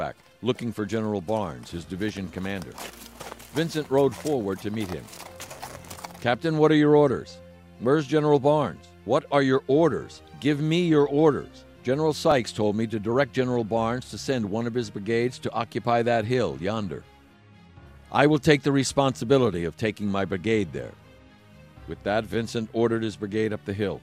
looking for General Barnes, his division commander. Vincent rode forward to meet him. Captain, what are your orders? Where's General Barnes? What are your orders? Give me your orders. General Sykes told me to direct General Barnes to send one of his brigades to occupy that hill yonder. I will take the responsibility of taking my brigade there. With that, Vincent ordered his brigade up the hill.